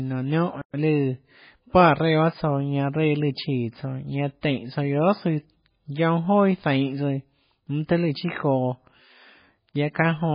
sino niónhã lùã páã reã bahâ tsouã ñanã reã líã chíå tsouã ñanã teínhå tsouã guiohà søã guionâ joà iâ zainhå tsøã mønâ tøhê lùã chiâ çoå guiaâ çáhã